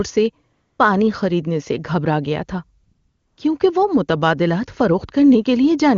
سے پانی خریدنے سے گھبرا گیا تھا کیونکہ وہ متبادلات فروخت کرنے کے لیے جانے